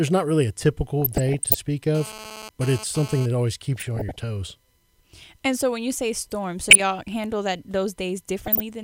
there's not really a typical day to speak of, but it's something that always keeps you on your toes. And so when you say storm, so y'all handle that those days differently than